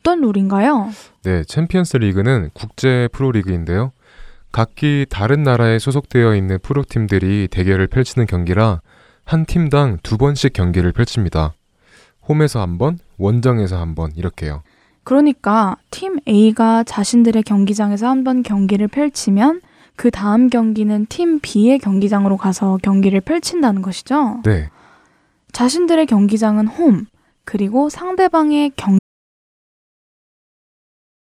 어떤 룰인가요? 네, 챔피언스 리그는 국제 프로리그인데요. 각기 다른 나라에 소속되어 있는 프로팀들이 대결을 펼치는 경기라 한 팀당 두 번씩 경기를 펼칩니다. 홈에서 한 번, 원정에서 한 번 이렇게요. 그러니까 팀 A가 자신들의 경기장에서 한 번 경기를 펼치면 그 다음 경기는 팀 B의 경기장으로 가서 경기를 펼친다는 것이죠? 네. 자신들의 경기장은 홈, 그리고 상대방의 경기장은